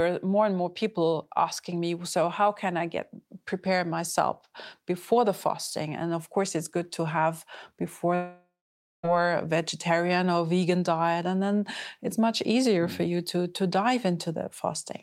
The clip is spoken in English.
are more and more people asking me, so how can I get prepare myself before the fasting? And of course it's good to have before before a vegetarian or vegan diet. And then it's much easier for mm-hmm. you to to dive into the fasting.